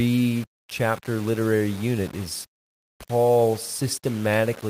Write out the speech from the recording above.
three chapter literary unit is Paul systematically